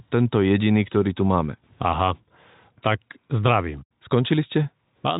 tento jediný, ktorý tu máme. Aha, tak zdravím. Skončili ste? Áno.